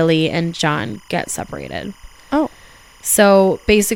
Billy and John get separated. Oh. So basically